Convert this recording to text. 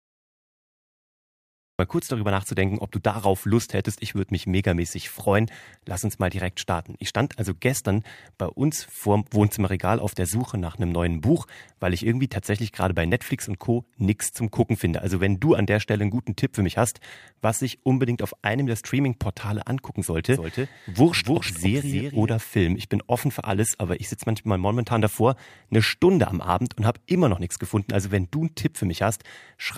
mal kurz darüber nachzudenken, ob du darauf Lust hättest. Ich würde mich megamäßig freuen. Lass uns mal direkt starten. Ich stand also gestern bei uns vorm Wohnzimmerregal auf der Suche nach einem neuen Buch, weil ich irgendwie tatsächlich gerade bei Netflix und Co. nichts zum Gucken finde. Also wenn du an der Stelle einen guten Tipp für mich hast, was ich unbedingt unbedingt auf einem der Streaming-Portale angucken sollte. Wurscht, ob Serie oder Film. Ich bin offen für alles, aber ich sitze manchmal momentan davor eine Stunde am Abend und habe immer noch nichts gefunden. Also wenn du einen Tipp für mich hast,